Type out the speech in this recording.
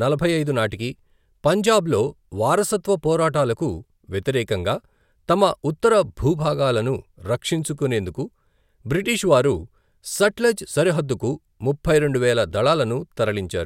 నలభై ఐదు నాటికి పంజాబ్లో వారసత్వ పోరాటాలకు వ్యతిరేకంగా తమ ఉత్తర భూభాగాలను రక్షించుకునేందుకు బ్రిటిషు వారు సట్లెజ్ సరిహద్దుకు ముప్పై రెండు వేల దళాలను తరలించారు.